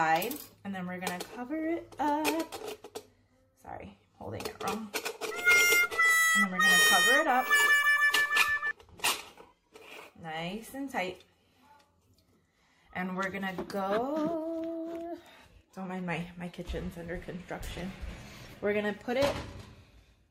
And then we're gonna cover it up. Sorry, holding it wrong up. Nice and tight. And we're gonna go, don't mind my, my kitchen's under construction. We're gonna put it